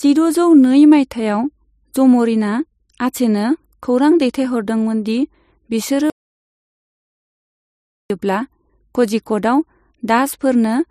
जिद'जौ नै मायथाइयाव, जम'रिनआ आचेनो खौरां दैथायहरदोंमोन दि बिसोरो फैयोब्ला, कझिक'डआव डाचफोरनो